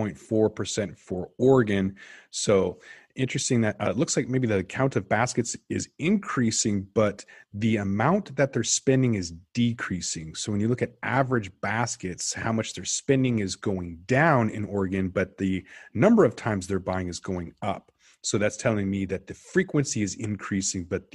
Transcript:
2.4% for Oregon. So interesting that uh, it looks like maybe the count of baskets is increasing, but the amount that they're spending is decreasing. So when you look at average baskets, how much they're spending is going down in Oregon, but the number of times they're buying is going up. So that's telling me that the frequency is increasing, but